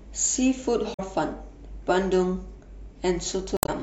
Seafood Hor Fun Bandung and Soto Ayam